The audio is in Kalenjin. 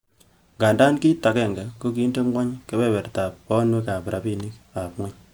Ngandan kit agenge, ko kinde ngwony kebeberta bonwek ak rabinik ab mwanik.